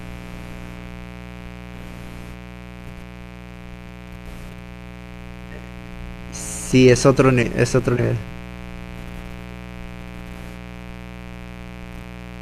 Sí, es otro, ni- es otro nivel.